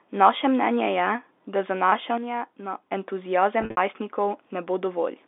Naše mnenje je, da zanašanje na entuziazem najstnikov ne bo dovolj.